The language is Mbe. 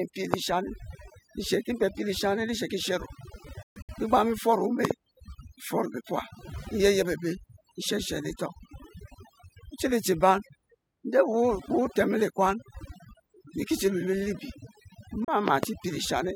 mpie lishani nsherki, mpiepie lishani lisheki shero bigbang offuor ome biffuoro bipual, nyeyef bebe nshen nshe litoh wuchi lichiban, n'de wu temo likuan, nkirichi lue lue le'libie nma chi pie lishani,